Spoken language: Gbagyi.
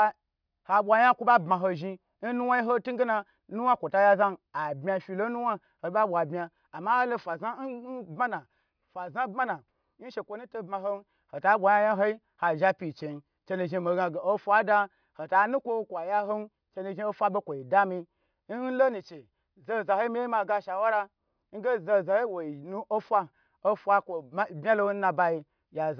kwo ba bma ho zhni n nuwa ho yi go ntungen nuwa kwo tayaza abma filo nua ho ba bwa bwa bam ama ha lo fa zna hn hn bma na nshekwo nu to bmaho hota bwa yan yan ho yi ha zha pyi cheyin chenu mi gna ge ofa da hotana kwo kwa ya hon chenu zhni ofa bo kwo da mi nlonu che zo ha zaho mi ye ma ga shawu la nge za za ho yi wonu ofa, ofa kwo bma lo nabayi ya